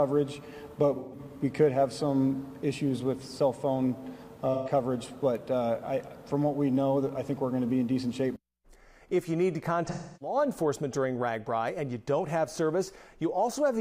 coverage, but we could have some issues with cell phone uh, coverage. But uh, I, from what we know, I think we're going to be in decent shape. If you need to contact enforcement during RAGBRAI and you don't have service, you also have the